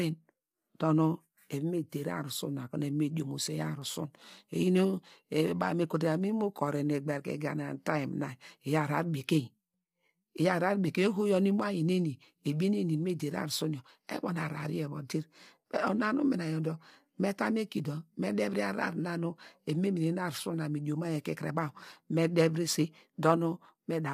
dor nu eva me dera arusun na, nu eva me diomose arusun iyi nu, baw me kotoya mu imo kuri nu igber nu igina nu timu na iyaw ahrar bekeiny, oho yor nu imo ayi neni ebien eni nu me der arusun yor evun ahrar na eva der, ona nu mina yor dor me ta mu eki dor me devre ahrar na nu eva me mene nu arusun na mi dioma yor kikre baw, me devrese dor nu me da